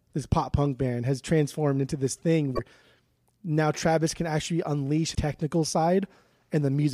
this pop punk band, has transformed into this thing now Travis can actually unleash technical side and the music